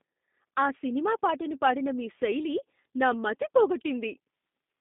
ఆ సినిమా పాటను పాడిన మీ శైలి నా మతి పోగొట్టింది.